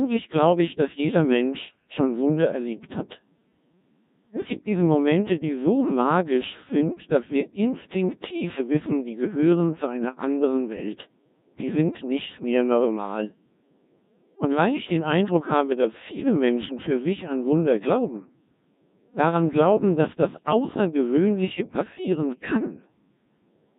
Eigentlich glaube ich, dass jeder Mensch schon Wunder erlebt hat. Es gibt diese Momente, die so magisch sind, dass wir instinktiv wissen, die gehören zu einer anderen Welt. Die sind nicht mehr normal. Und weil ich den Eindruck habe, dass viele Menschen für sich an Wunder glauben, daran glauben, dass das Außergewöhnliche passieren kann,